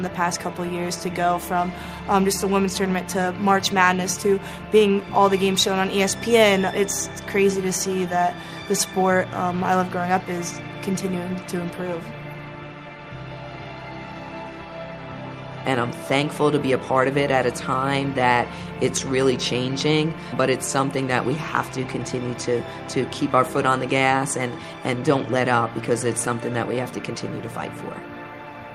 the past couple years to go from um, just the women's tournament to March Madness to being all the games shown on ESPN, it's crazy to see that the sport um, I love growing up is continuing to improve. and I'm thankful to be a part of it at a time that it's really changing, but it's something that we have to continue to, to keep our foot on the gas and, and don't let up because it's something that we have to continue to fight for.